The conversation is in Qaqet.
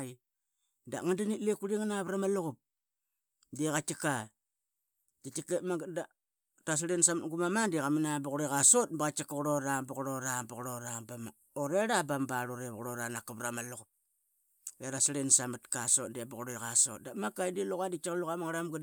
dap ngandan ip lep qurengan varama luqup daqatikep mangat draslrin sama gumama di qa mana ba quli qa sot ba qrlora ba qrlora ba qrlora ba urerla ba ma barlut i qrlora pra ma luqup i ra srlin samat qa set di ba qurli qa sot. Da makai di luqup i ras srlin samat qa set di ba qurli qa sot. Da makai di luqoi ma ngarlmanga